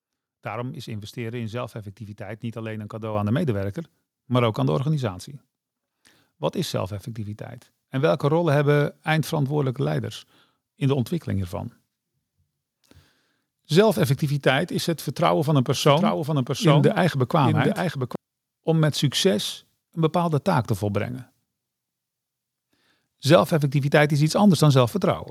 Daarom is investeren in zelfeffectiviteit niet alleen een cadeau aan de medewerker, maar ook aan de organisatie. Wat is zelfeffectiviteit? En welke rollen hebben eindverantwoordelijke leiders in de ontwikkeling ervan? Zelfeffectiviteit is het vertrouwen van een persoon in de eigen bekwaamheid om met succes een bepaalde taak te volbrengen. Zelfeffectiviteit is iets anders dan zelfvertrouwen.